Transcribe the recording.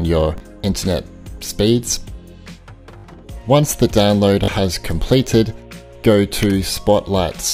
your internet speeds. Once the download has completed, go to Spotlight